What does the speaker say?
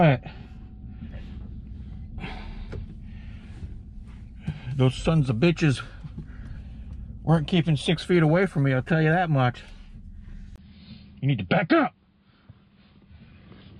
what, those sons of bitches weren't keeping six feet away from me, I'll tell you that much. You need to back up.